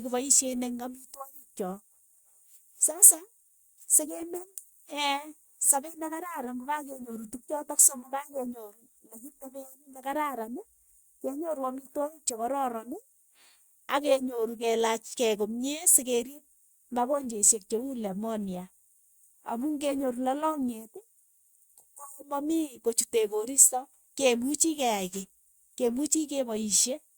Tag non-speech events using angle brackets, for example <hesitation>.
kipaishe eng' amitwogiik chook, saasa, se ke meeny <hesitation> sapeet ne kararan ko ka kenyoru tukchotok somok, kakenyoru leketipeen lekararan, kenyoru amitwogiik che kororon ak kenyoru kelaach kei komie sikeriip magonjeshek che uu lemonia, amu ng'enyoru lalangiet ko- ko mamii ko chuteech koriisto, ke muchii keaai kiy, ke muuchi kepoishe.